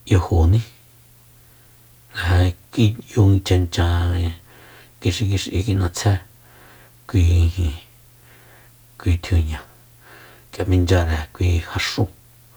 'yujuni ja ki'yu chanchan kixikixi kin'atsjé kui ijin tjiuña k'ia minchyare kui jax'uu